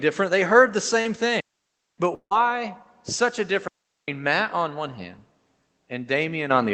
different, they heard the same thing. But why such a difference between Matt on one hand and Damien on the